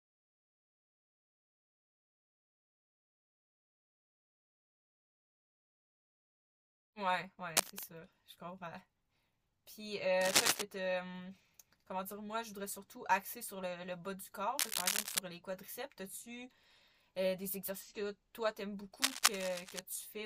Ouais, ouais, c'est ça, je comprends. Puis euh, toi, est-ce que t'as, hum, comment dire, moi, je voudrais surtout axer sur le, le bas du corps, fait que par exemple sur les quadriceps, t'as-tu euh, des exercices que toi t'aimes beaucoup que, que tu fais